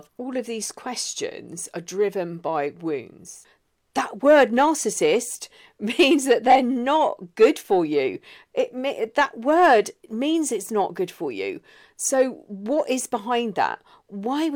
All of these questions are driven by wounds that word narcissist means that they're not good for you. It that word means it's not good for you. So what is behind that? Why